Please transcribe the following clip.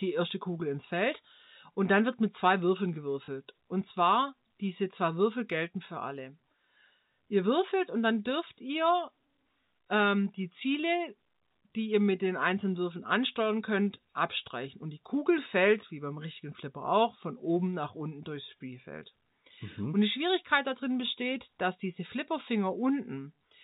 die erste Kugel ins Feld und dann wird mit zwei Würfeln gewürfelt. Und zwar, diese zwei Würfel gelten für alle. Ihr würfelt und dann dürft ihr ähm, die Ziele, die ihr mit den einzelnen Würfeln ansteuern könnt, abstreichen. Und die Kugel fällt, wie beim richtigen Flipper auch, von oben nach unten durchs Spielfeld. Mhm. Und die Schwierigkeit darin besteht, dass diese Flipperfinger unten